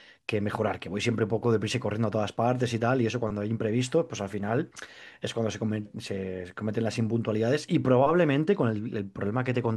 que mejorar, que voy siempre un poco deprisa y corriendo a todas partes y tal, y eso cuando hay imprevisto, pues al final es cuando se, come- se cometen las impuntualidades y probablemente con el, el problema que te he contado